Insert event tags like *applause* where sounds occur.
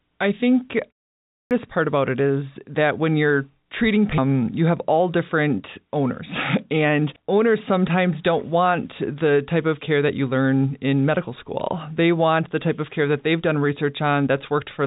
I think hardest part about it is that when you're treating um, you have all different owners. *laughs* And owners sometimes don't want the type of care that you learn in medical school. They want the type of care that they've done research on that's worked for